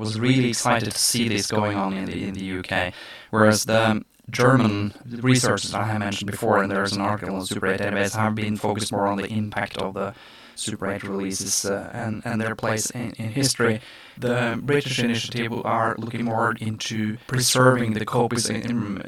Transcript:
was really excited to see this going on in the in the UK. Whereas the German researchers that I have mentioned before, and there is an article on Super 8 database, have been focused more on the impact of the Super 8 releases uh, and, and their place in, in, history. The British initiative are looking more into preserving the copies in, in,